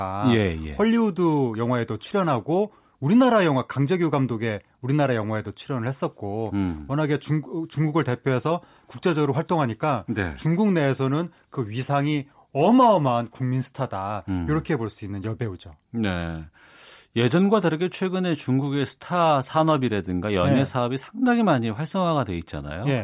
예, 예. 헐리우드 영화에도 출연하고 우리나라 영화 강재규 감독의 우리나라 영화에도 출연을 했었고 음. 워낙에 중, 중국을 대표해서 국제적으로 활동하니까 네. 중국 내에서는 그 위상이 어마어마한 국민 스타다 음. 이렇게 볼 수 있는 여배우죠. 네. 예전과 다르게 최근에 중국의 스타 산업이라든가 연예 네. 사업이 상당히 많이 활성화가 돼 있잖아요. 네.